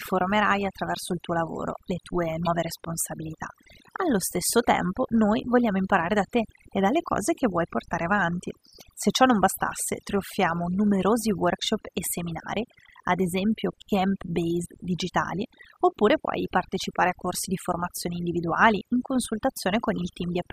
formerai attraverso il tuo lavoro, le tue nuove responsabilità. Allo stesso tempo noi vogliamo imparare da te e dalle cose che vuoi portare avanti. Se ciò non bastasse, ti offriamo numerosi workshop e seminari, ad esempio camp-based digitali, oppure puoi partecipare a corsi di formazione individuali in consultazione con il team di